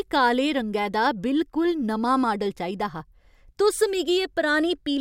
काले रंगै दा बिलकुल नमां माडल चाहिदा हा। तुस मिगी एह् पुरानी पीले